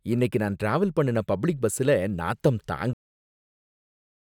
இன்னைக்கு நான் ட்ராவல் பண்ணுன பப்ளிக் பஸ்ஸுல நாத்தம்தாங்கல கொமட்டிகிட்டு